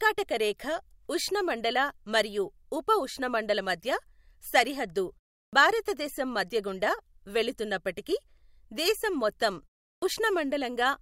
కర్కాటక రేఖ ఉష్ణమండల మరియు ఉపఉష్ణమండల మధ్య సరిహద్దు భారతదేశం మధ్య గుండా వెళుతున్నప్పటికీ, దేశం మొత్తం ఉష్ణమండలంగా